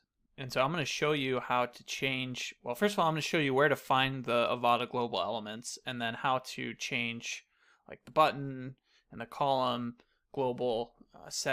And so I'm going to show you how to change. Well, first of all, I'm going to show you where to find the Avada global elements and then how to change like the button and the column global uh,